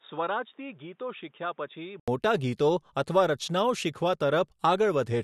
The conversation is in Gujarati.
સ્વરાજતી ગીતો શીખ્યા પછી મોટા ગીતો અથવા રચનાઓ શીખવા તરફ આગળ વધે